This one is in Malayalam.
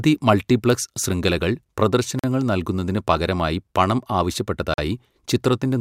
മൾട്ടിപ്ലക്സ് ശൃംഖലകൾ പ്രദർശനങ്ങൾ നൽകുന്നതിന് പകരമായി പണം ആവശ്യപ്പെട്ടതായി ചിത്രത്തിന്റെ